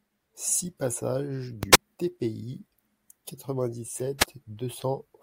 six passage du The Pays, quatre-vingt-dix-sept, deux cents,